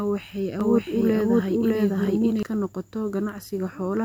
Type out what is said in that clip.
waxay awood u leedahay inay hormuud ka noqoto ganacsiga xoolaha